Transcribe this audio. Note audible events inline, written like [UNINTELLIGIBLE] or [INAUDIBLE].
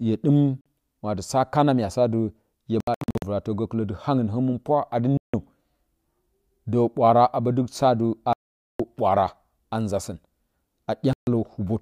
hye dɨm [UNINTELLIGIBLE] sa kana mya sa dɨ hye ɓa dɨmə vratə səkɨlə dɨ haungu həmɨpwa adɨ dəd ɓwaara aɓə dɨ sadɨ ɓwaara a nza səna ɗyang yalə hubotə